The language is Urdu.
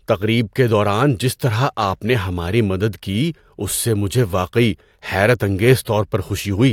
تقریب کے دوران جس طرح آپ نے ہماری مدد کی اس سے مجھے واقعی حیرت انگیز طور پر خوشی ہوئی!